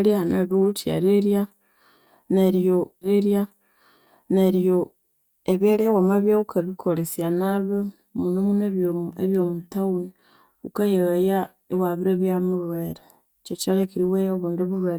hane ebyawuwithe erirya neryo ebyalhya wamabya wukabikolesya nabi, munumunu ebyomutown wukayeghaya iwabiribya mulhwere kyakyalekire iweya obundi bulhwere